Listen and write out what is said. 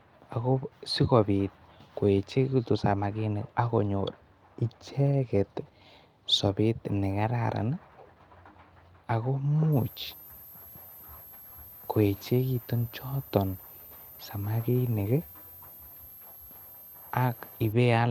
asikobit koechekitun samakinik akonyor icheket sopet nekararan akokimuch koechekitun choton samakinik ak ibeande